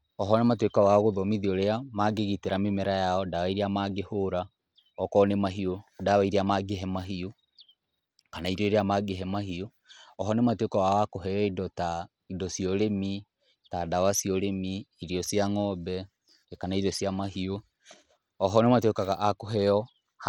oho nĩ matwĩkaga agũthomithio ũrĩa mangĩgitĩra mĩmera yao, ndawa iria mangĩhũra , okorwo nĩ mahiũ ndawa iria mangĩhe mahiũ, kana irio iria mangĩhe mahiũ, oho nĩmatwĩkaga akũheo indo ta , indo cia ũrĩmi ta ndawa cia ũrĩmi, ndawa cia ng´ombe kana irio cia mahiũ, oho nĩmatwĩkaga akũheo